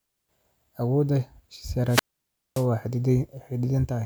Awoodda saraakiisha waa xadidan tahay.